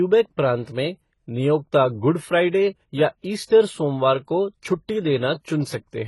Quebec प्रांत में, "नियोक्ता गुड फ़्राइडे या ईस्टर सोमवार को छुट्टी देना चुन सकते